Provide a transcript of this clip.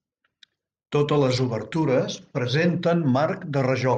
Totes les obertures presenten marc de